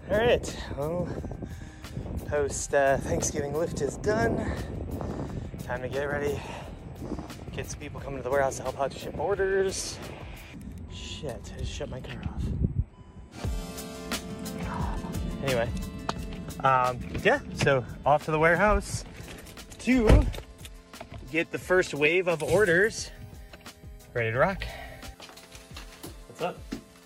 All right, well, post uh, Thanksgiving lift is done. Time to get ready. Get some people coming to the warehouse to help out to ship orders. Shit, I just shut my car off. Anyway, um, yeah, so off to the warehouse to get the first wave of orders ready to rock. What's up?